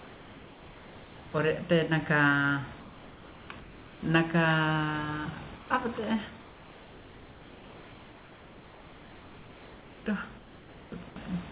ore'te naka- apate'e doh solupa'e